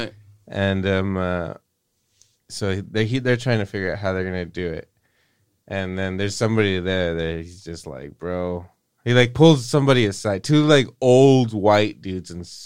And um, uh, so they he, they're trying to figure out how they're gonna do it. And then there's somebody there that he's just like, bro. He like pulls somebody aside, two like old white dudes in